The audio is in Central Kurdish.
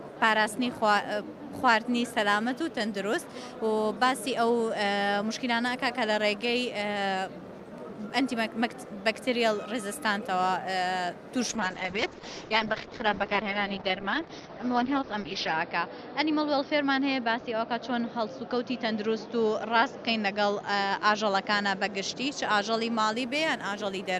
پاراستنی خواردنی سەلامەت و تەندروست و باسی ئەو مشکلانەکە کە لە ڕێگەی ئەنتی بەکتریل ڕێزستانتەوە تووشمان ئەبێت یان بە خراپ بەکارهێنانی دەرمان ئەموان هەڵ ئەم ئیشعکە ئەنیمەڵوەڵ فێرمان هەیە باسی ئەوکە چۆن هەڵسوکەوتی تەندروست و ڕاست بکەین لەگەڵ ئاژەڵەکانە بەگشتی چ ئاژەڵی ماڵی بێیان ئاژەڵی